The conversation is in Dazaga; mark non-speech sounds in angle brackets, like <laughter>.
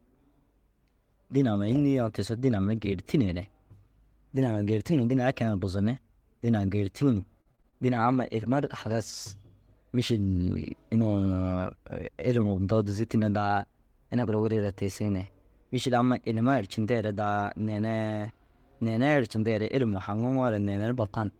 Dînaa mire inii yoona tiisoo dînaa mire kêrtineere dînaa na gêrtiŋi dînaa ai keene ru buzunni. Dînaa gêrtiŋi ni dînaa amma ihimar halas mîšil <hesitation> ilimuu ndoo zîtine daa ina gura wuri gire tiisig ni. Mîšil amma ilima ercindeere daa <hesitation> neene ru ercinteere ilima haŋiŋoore neere ru batan